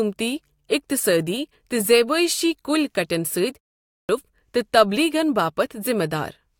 قۭمتی اقتصٲدی تہٕ زیبٲیشی کُلۍ کٹٮ۪ن سۭتۍ تعارُف تہٕ تبلیغَن باپتھ ذِمہٕ دار۔